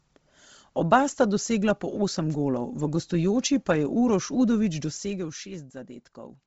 Oba sta dosegla po osem golov, v gostujoči pa je Uroš Udovič dosegel šest zadetkov.